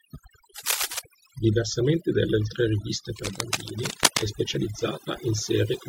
Diversamente dalle altre riviste per bambini, è specializzata in serie con